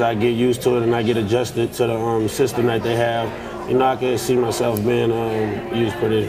I get used to it and I get adjusted to the um, system that they have, you know, I can see myself being um, used pretty